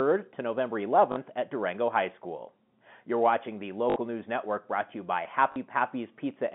3rd to November 11th at Durango High School. You're watching the Local News Network brought to you by Happy Pappy's Pizza